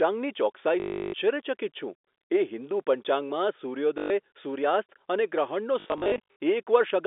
પંચાંગની ચોકસાઈથી આશ્ચર્યચકિત છું, એ હિન્દુ પંચાંગમાં સૂર્યોદય, સૂર્યાસ્ત અને ગ્રહણનો સમય એક વર્ષ